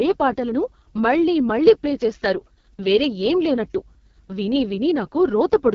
పాటలను మళ్లీ మళ్లీ ప్లే చేస్తారు, వేరే ఏం లేనట్టు. వినీ వినీ నాకు రోత